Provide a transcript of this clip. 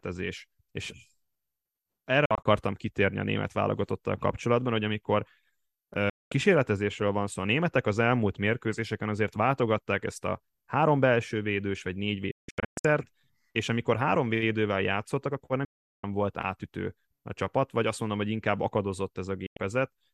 kísérletezés. És erre akartam kitérni a német válogatottal kapcsolatban, hogy amikor uh, kísérletezésről van szó, a németek az elmúlt mérkőzéseken azért váltogatták ezt a három belső védős vagy négy védős rendszert, és amikor három védővel játszottak, akkor nem volt átütő a csapat, vagy azt mondom, hogy inkább akadozott ez a gépezet,